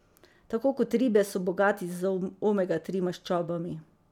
Tako kot ribe so bogati z omega tri maščobami.